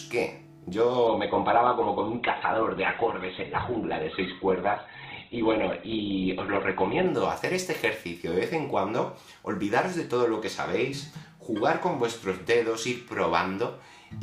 busqué, yo me comparaba como con un cazador de acordes en la jungla de seis cuerdas y bueno, y os lo recomiendo, hacer este ejercicio de vez en cuando, olvidaros de todo lo que sabéis, jugar con vuestros dedos, ir probando